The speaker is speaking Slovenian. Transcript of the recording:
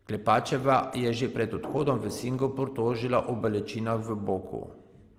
Klepačeva je že pred odhodom v Singapur tožila o bolečinah v boku.